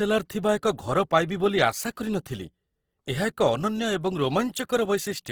ସେଲାର୍ ଥିବା ଏକ ଘର ପାଇବି ବୋଲି ଆଶା କରିନଥିଲି ଏହା ଏକ ଅନନ୍ୟ ଏବଂ ରୋମାଞ୍ଚକର ବୈଶିଷ୍ଟ୍ୟ।